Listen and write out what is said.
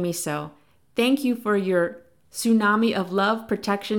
me so. Thank you for your tsunami of love, protection,